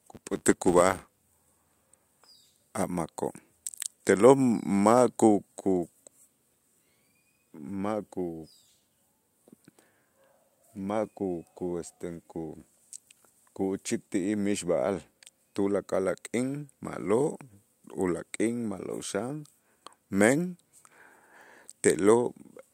kupät'äk ub'aj a' makoo' te'lo' ma' ku- ku ma' ku ma' ku- ku este ku- ku'uchit ti'ij mixb'a'al tulakal a' k'in ma'lo' ulaak' k'in ma'lo' xan men te'lo'